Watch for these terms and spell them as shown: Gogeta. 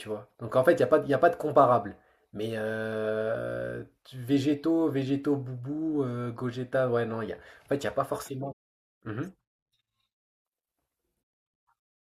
tu vois? Donc en fait, il n'y a pas, de- y a pas de comparable. Mais euh, tu- végétaux, végétaux, boubou, euh, Gogeta, ouais, non, il y a... en fait, il n'y a pas forcément Mhm.